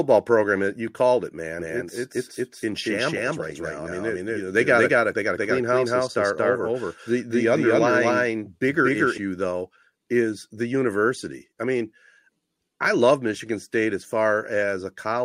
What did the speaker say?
football program, you called it, man. It's it's in shambles right now. I mean, it, you know, they got to they got to clean house and start over. The the underlying bigger issue though is the university. I mean, I love Michigan State as far as a college,